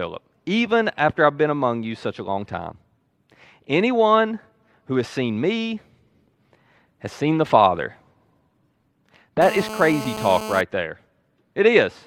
Philip? Even after I've been among you such a long time. Anyone who has seen me has seen the Father. That is crazy talk right there. It is.